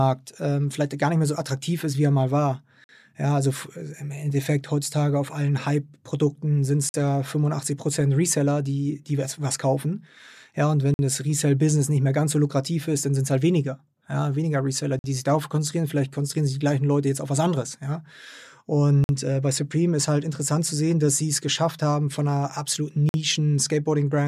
ähm, vielleicht gar nicht mehr so attraktiv ist, wie er mal war. Ja, also äh, im Endeffekt heutzutage auf allen Hype-Produkten sind es ja 85% Reseller, die, die was, was kaufen. Ja, und wenn das Resell-Business nicht mehr ganz so lukrativ ist, dann sind es halt weniger. Ja, weniger Reseller, die sich darauf konzentrieren. Vielleicht konzentrieren sich die gleichen Leute jetzt auf was anderes. Ja. Und äh, bei Supreme ist halt interessant zu sehen, dass sie es geschafft haben, von einer absoluten Nischen-Skateboarding-Brand